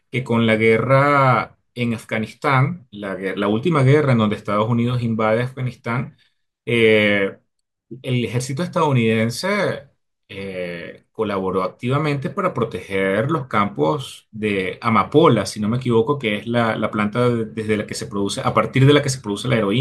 que con la guerra en Afganistán, la, guer- la última guerra en donde Estados Unidos invade Afganistán, eh, el ejército estadounidense eh, colaboró activamente para proteger los campos de amapola, si no me equivoco, que es la, la planta de- desde la que se produce, a partir de la que se produce la heroína,